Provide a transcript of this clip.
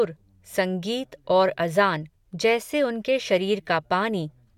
संगीत और अज़ान, जैसे उनके शरीर का पानी,